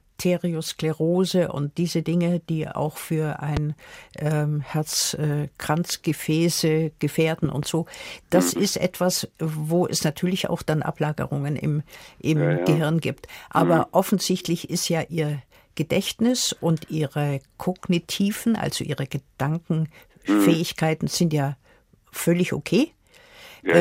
Arteriosklerose und diese Dinge, die auch für ein ähm, Herzkranzgefäße äh, gefährden und so. Das mhm. ist etwas, wo es natürlich auch dann Ablagerungen im, im ja, ja. Gehirn gibt. Aber mhm. offensichtlich ist ja ihr Gedächtnis und ihre kognitiven, also ihre Gedankenfähigkeiten mhm. sind ja völlig okay. Äh,